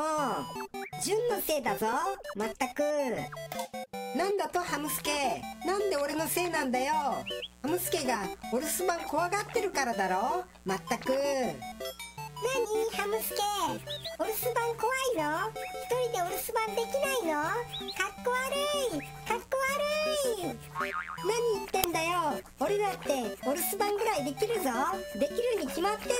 もう純のせいだぞまったくなんだとハムスケなんで俺のせいなんだよハムスケがお留守番怖がってるからだろまったく何にハムスケお留守番怖いの一人でお留守番できないのかっこ悪いかっこ悪い何俺だってお留守番ぐらいできるぞできるに決まって